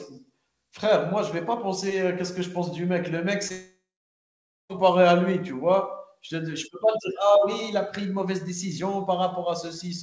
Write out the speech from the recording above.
frère, moi, je vais pas penser, heu, qu'est-ce que je pense du mec? Le mec, c'est comparer à lui, tu vois? Je je peux pas dire: «Ah oui, il a pris une mauvaise décision par rapport à ceci,